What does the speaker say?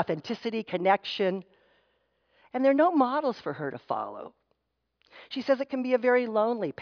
authenticity, connection. And there are no models for her to follow. She says it can be a very lonely